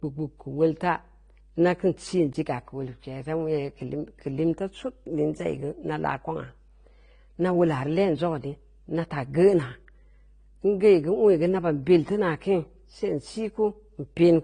gbug keu wud ta na kin sin ziga geu kel fa, geu limta sud leu n zai qeu’i geu nuu’i geu nabau belli naa kin, se n si’ ku, n pen